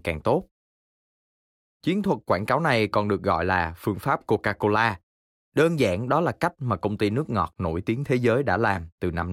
càng tốt chiến thuật quảng cáo này còn được gọi là phương pháp coca-cola đơn giản đó là cách mà công ty nước ngọt nổi tiếng thế giới đã làm từ năm